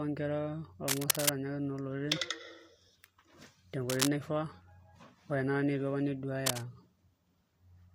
nkera ormaasai ata ninye inooloreren tenkoitoi naifaa ore tanakata neetuo apa neduaya